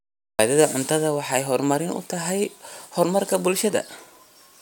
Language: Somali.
Badbaadada cuntadu waxay muhiim u tahay horumarka bulshada.